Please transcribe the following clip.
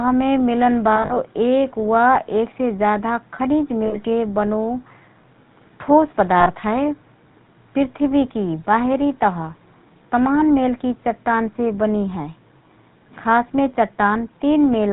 सतहमे मिलनबारो एक वा एकसे जाधा खनीज मिल्के बनो ठोस पदार्थ हए । पृथ्वीकी बाहिरी तह तमान मेलकी चट्टानसे बनि हए । खासमे चट्टान ३